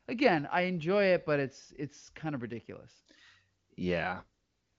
again, I enjoy it, but it's it's kind of ridiculous. Yeah,